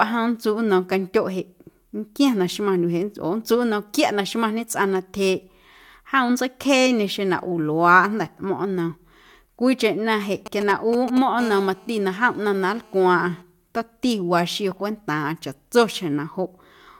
jom nntsuꞌ nnoom candyoꞌ jeꞌ nnquiaⁿ na xmaⁿndyuꞌ jeꞌ oo nntsuꞌ nnoom quiaꞌ na xmaⁿñe tsꞌaⁿ na tyjeeꞌ jom nntseicjeeñe xeⁿ na ꞌu luaaꞌ jnda̱ tmo̱ⁿꞌ nnoom cwiicheⁿ ꞌnaⁿ jeꞌ quia na ꞌu nmo̱ⁿꞌ nnoom na mati na jom ꞌnaⁿ na nlcwaaⁿꞌaⁿ tomti waa xio cwentaaⁿꞌaⁿ chaꞌtso xjeⁿ na joꞌ,